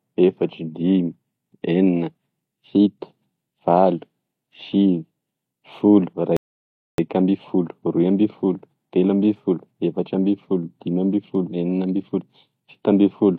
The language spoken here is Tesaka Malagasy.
efatry, dimy, enina, fito, valo, sivy, folo, raika amby folo, roy amby folo, telo amby folo, efatra amby folo, dimy amby folo, enina amby folo, fito amby folo,